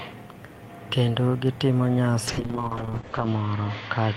Kendo, gitimo nyasi moro ka moro